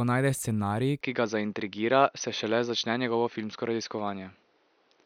Ko najde scenarij, ki ga zaintrigira, se šele začne njegovo filmsko raziskovanje.